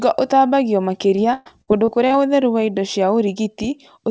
ũtambagio makĩria kũndũ kũria ũtheru wa indo cia ũrigiti